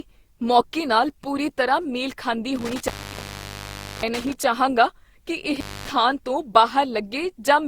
ਮੌਕੇ ਨਾਲ ਪੂਰੀ ਤਰ੍ਹਾਂ ਮੇਲ ਖਾਂਦੀ ਚਾਹਾਂਗਾ ਕੀ ਇਹ ਸਥਾਨ ਤੋਂ ਬਾਹਰ ਲੱਗੇ ਜਾਂ